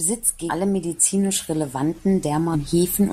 besitzt gegen alle medizinisch relevanten Dermatophyten, Hefen